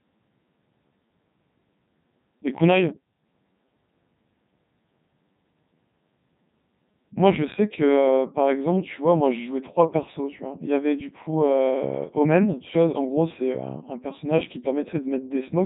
Des kunai. Moi, je sais que, euh, par exemple, tu vois, moi, je jouais trois persos, tu vois. Il y avait du coup euh, Omen, tu vois, en gros, c'est un, un personnage qui permet, tu sais, de mettre des smokes